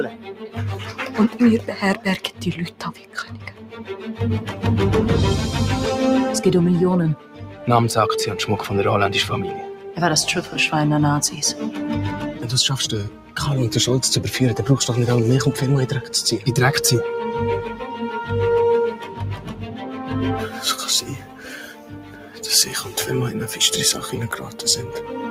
Und wir beherbergen die Leute, wie Es geht um Millionen. Namensaktien und Schmuck von der holländischen Familie. Er war das Trüffelschwein der Nazis. Wenn du es schaffst, Karl und den Scholz zu überführen, dann brauchst du doch nicht einmal mich, um die Firma in Dreck zu ziehen. In Dreck zu ziehen? Es kann sein, dass ich und die Firma in eine fischere Sache geraten sind.